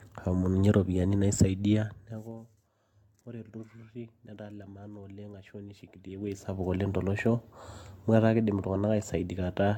aomonunyie iropiyiani naisaidia neeku ore iltururi letaa ile maana oleng ashu neishangia ewueji sapuk tosho amu etaa keidim iltung'anak aisaidikata